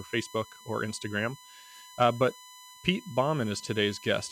Facebook or Instagram. Uh, but Pete Bauman is today's guest,